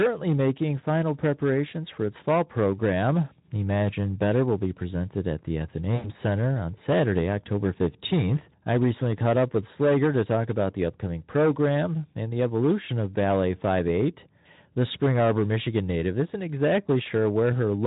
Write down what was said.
currently making final preparations for its fall program. Imagine Better will be presented at the Athenaeum Center on Saturday, October 15th. I recently caught up with Slager to talk about the upcoming program and the evolution of Ballet 58. The Spring Arbor, Michigan native isn't exactly sure where her